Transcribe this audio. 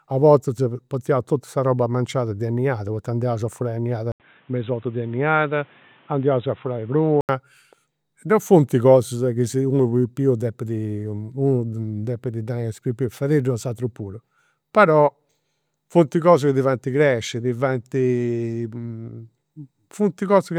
A bortas potiaus totu sa roba manciada de, poita andiaus a furai aniada me is ortus de aniada, andiaus a furai pruna. Non funt cosas chi si unu, unu pipiu depit, unu depit nai a is pipius, fadeiddu 'osatrus puru, però funt cosas chi ti faint cresci, ti faint funt cosas chi